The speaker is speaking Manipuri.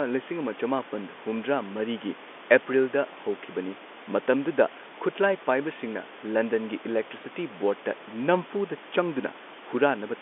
ꯂꯤꯁꯤꯡ ꯑꯃ ꯆꯃꯥꯄꯟ ꯍꯨꯝꯗ꯭ꯔꯥ ꯃꯔꯤꯒꯤ ꯑꯦꯄ꯭ꯔꯤꯜꯗ ꯍꯧꯈꯤꯕꯅꯤ, ꯃꯇꯝꯗꯨꯗ ꯈꯨꯠꯂꯥꯢ ꯄꯥꯢꯕꯁꯤꯡꯅ ꯂꯟꯗꯟꯒꯤ ꯏꯂꯦꯛꯇ꯭ꯔꯤꯁꯤꯇꯤ ꯕꯣꯔꯗꯇ ꯅꯝꯐꯨꯗ ꯆꯪꯗꯨꯅ ꯍꯨꯔꯥꯟꯅꯕ